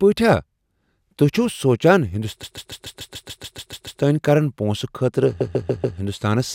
پٲٹھۍ ہا ؟ توہہِ چھِوٕ سوچان ہندوستانۍ کرن پونٛسہٕ خٲطرٕ ہندستانس